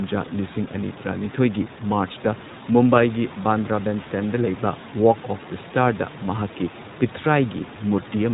ꯀꯨꯝꯖꯥ ꯂꯤꯁꯤꯡ ꯑꯅꯤ ꯇꯔꯥꯅꯤꯊꯣꯏꯒꯤ ꯃꯥꯔꯆꯇ ꯃꯨꯝꯕꯥꯢꯒꯤ ꯕꯥꯟꯗ꯭ꯔ ꯕꯦꯟꯁ꯭ꯇꯦꯟꯗ ꯂꯩꯕ ꯋꯥꯒ ꯑꯣꯐ ꯗ ꯁ꯭ꯇꯥꯔꯗ ꯃꯍꯥꯛꯀꯤ ꯄꯤꯊ꯭ꯔꯥꯢꯒꯤ ꯃꯨꯔꯇꯤ